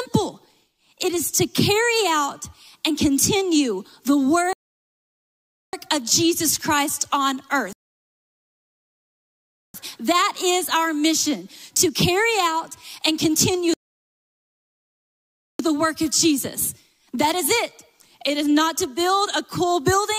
simple. It is to carry out and continue the work of Jesus Christ on earth. That is our mission to carry out and continue the work of Jesus. That is it. It is not to build a cool building.